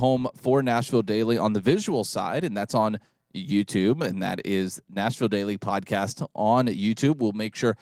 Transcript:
home for Nashville Daily on the visual side, and that's on YouTube, and that is Nashville Daily Podcast on YouTube. We'll make sure